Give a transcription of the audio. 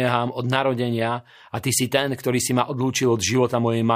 mám od narodenia a ty si ten, ktorý si ma odlúčil od života mojej